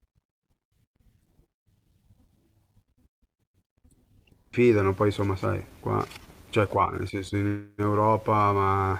fidano, poi insomma, sai, qua, cioè qua, nel senso in Europa, ma